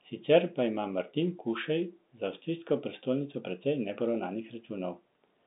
Sicer pa ima Martin Kušej z avstrijsko prestolnico precej neporavnanih računov.